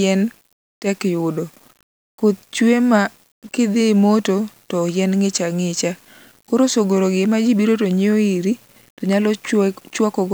yien tek yudo, koth chwe makidhi moto to yien ng'ich ang'icha, koro osogorogi ema ji biro to nyiewo iri to nyalo chuako